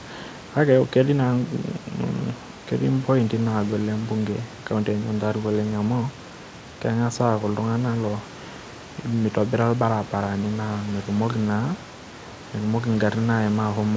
eeuni ,naa mitobira sii ilbarabarani, neeku metumoki naa igarin ahom